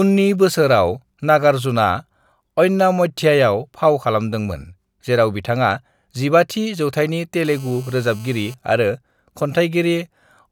"उन्नि बोसोराव, नागार्जुनआ अन्नामय्याआव फाव खालामदोंमोन जेराव बिथाङा 15 थि जौथायनि तेलुगु रोजाबगिरि आरो खन्थायगिरि